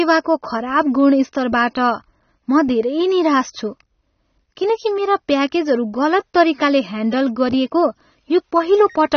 सेवाको खराब गुणस्तरबाट म धेरै निराश छु, किनकि मेरा प्याकेजहरू गलत तरिकाले ह्यान्डल गरिएको यो पहिलो पटक